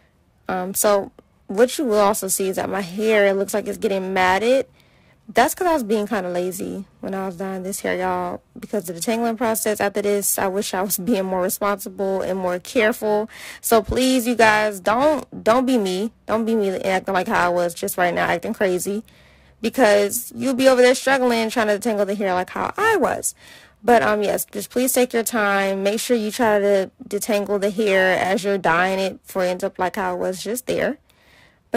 Um, so what you will also see is that my hair, it looks like it's getting matted. That's because I was being kind of lazy when I was dyeing this hair, y'all. Because of the tangling process after this, I wish I was being more responsible and more careful. So please, you guys, don't don't be me. Don't be me acting like how I was just right now, acting crazy because you'll be over there struggling trying to detangle the hair like how I was. But um yes, just please take your time. Make sure you try to detangle the hair as you're dyeing it for it ends up like how it was just there. But